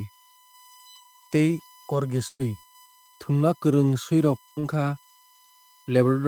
tei corgi swui. Thwngna kwrwng swui rok wngkha labrador